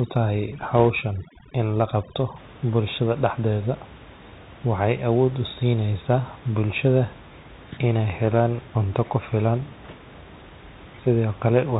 u tahay hawshan in la qabto bulshada dhaxdeeda waxey awood usineysaa bulshada ineey helan cunta ku filan ,sithokale